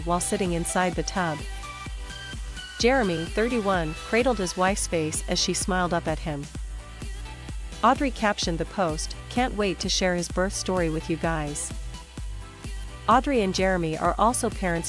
while sitting inside the tub. Jeremy, 31, cradled his wife's face as she smiled up at him. Audrey captioned the post, Can't wait to share his birth story with you guys. Audrey and Jeremy are also parents